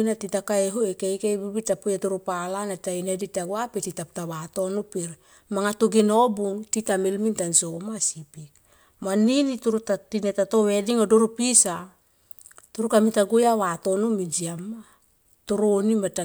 ena tita ka e keikei birbir tita poi a taro pala na tita in hadi titagua pe tita pu ta vatono per manga toge nobung tita mil nin tanso ma sipik. Mo anini taro na tita to veding oh doro pisa toro kamita go au ya vatono min siam ma taro nima tan